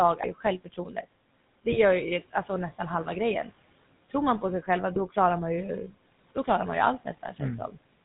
lag är ju självförtroendet. Det gör ju alltså nästan halva grejen. Tror man på sig själva då klarar man ju, då klarar man ju allt nästan känns mm. som.